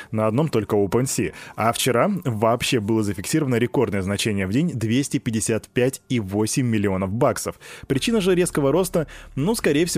на одном только OpenSea. А вчера вообще было зафиксировано рекордное значение в день 255,8 миллионов баксов. Причина же резкого роста, ну, скорее